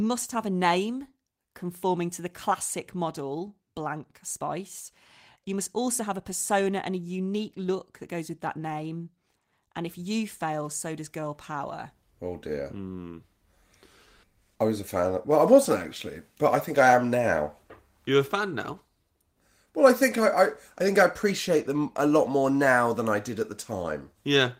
must have a name conforming to the classic model, blank spice. You must also have a persona and a unique look that goes with that name. And if you fail, so does girl power. Oh dear. Mm. I was a fan. Of, well, I wasn't actually, but I think I am now. You're a fan now? Well, I think I, I, I think I appreciate them a lot more now than I did at the time. Yeah.